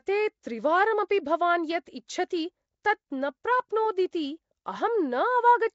गते त्रिवारमपि भवान् यत् इच्छति तत् न प्राप्नोदिति अहं न अवागच्छम्।